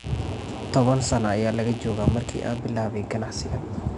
toban sano ayaa laga joogaa markii aan bilaabay ganacsigan.